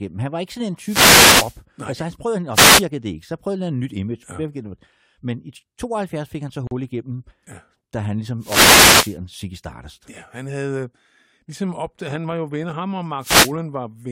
igennem. Han var ikke sådan en typen, der gav op. Nej. Altså han prøvede han op, så virkede det ikke. Så prøvede han et nyt image. Ja. Men i 72 fik han så hul igennem, ja. da han ligesom opfandt karakteren Ziggy Stardust. Ja, han havde øh, ligesom opdagede, han var jo venner, ham og Mark Bolan var venner,